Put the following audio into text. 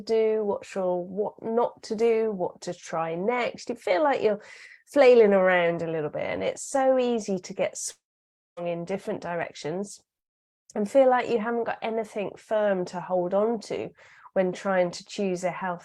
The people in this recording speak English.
do, what sure what not to do, what to try next? You feel like you're flailing around a little bit, and it's so easy to get swept in different directions and feel like you haven't got anything firm to hold on to when trying to choose a healthier